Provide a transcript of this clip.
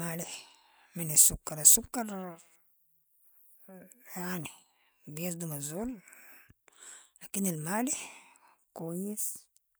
المالح من السكر، السكر يعني بيصدم الزول، لكن المالح كويس